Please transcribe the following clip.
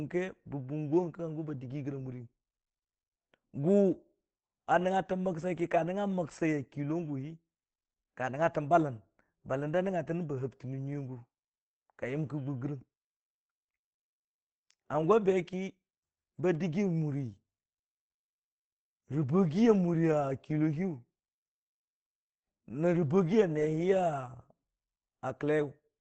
ke bə bʊngo nikə hangʊ ba dəggi gəra muriyʊ, gʊ ka. Nəngnga ki nəngnga tən məksai a kɨllo gʊ hi. Ka nəngnga tən balən, balən da nəngngatənən bə nəngngatən a niyʊi a gʊ ka yəm yəri kə gʊg gərang hangʊ be ki ba dəggi a muri, rəbʊg gə amura kɨllo hiyʊ rə rəbʊg hi a kəllaiyʊ